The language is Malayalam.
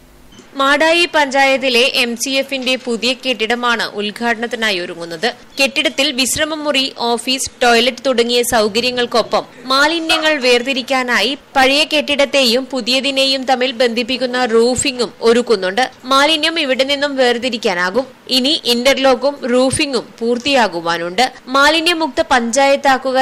മാടായി പഞ്ചായത്തിലെ എം സി എഫിന്റെ പുതിയ കെട്ടിടമാണ് ഉദ്ഘാടനത്തിനായി ഒരുങ്ങുന്നത് കെട്ടിടത്തിൽ വിശ്രമമുറി ഓഫീസ് ടോയ്ലറ്റ് തുടങ്ങിയ സൗകര്യങ്ങൾക്കൊപ്പം മാലിന്യങ്ങൾ വേർതിരിക്കാനായി പഴയ കെട്ടിടത്തെയും പുതിയതിനെയും തമ്മിൽ ബന്ധിപ്പിക്കുന്ന റൂഫിംഗും ഒരുക്കുന്നുണ്ട് മാലിന്യം ഇവിടെ നിന്നും വേർതിരിക്കാനാകും ഇനി ഇന്റർലോക്കും റൂഫിംഗും പൂർത്തിയാകുവാനുണ്ട് മാലിന്യമുക്ത പഞ്ചായത്താക്കുക